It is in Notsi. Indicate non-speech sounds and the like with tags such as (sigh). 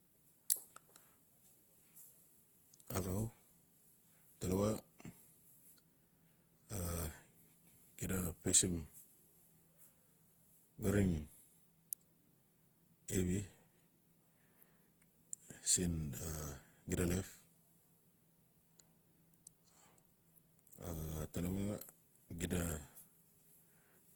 axau talawa (hesitation) xida facim garin hevi, siin (hesitation) xida life. (hesitation) talawa xida